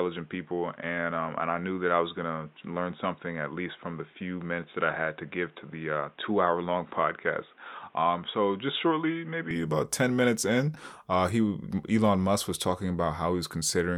intelligent people, and um, and I knew that I was gonna learn something at least from the few minutes that I had to give to the uh, two-hour-long podcast. Um, so just shortly, maybe about ten minutes in, uh, he Elon Musk was talking about how he was considering